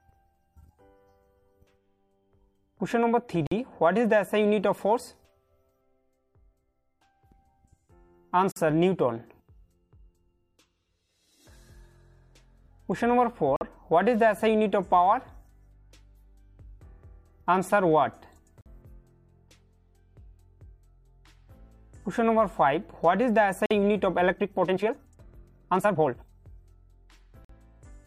Question number 3. What is the SI unit of force? Answer Newton. Question number 4. What is the SI unit of power? Answer watt? Question number 5. What is the SI unit of electric potential? Answer volt.